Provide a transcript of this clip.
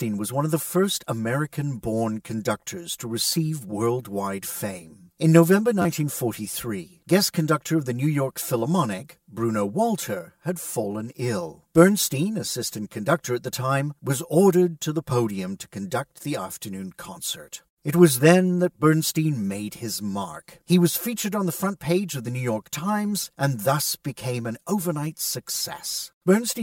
was one of the first American born conductors to receive worldwide fame. In November 1943, guest conductor of the New York Philharmonic, Bruno Walter, had fallen ill. Bernstein, assistant conductor at the time, was ordered to the podium to conduct the afternoon concert. It was then that Bernstein made his mark. He was featured on the front page of the New York Times and thus became an overnight success. Bernstein